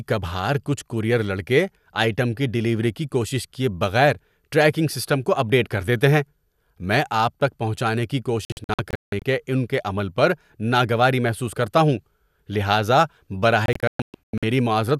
کبھار کچھ کورئیر لڑکے آئٹم کی ڈیلیوری کی کوشش کیے بغیر ٹریکنگ سسٹم کو اپ ڈیٹ کر دیتے ہیں۔ میں آپ تک پہنچانے کی کوشش نہ کرنے کے ان کے عمل پر ناگواری محسوس کرتا ہوں، لہذا براہ کرم میری معذرت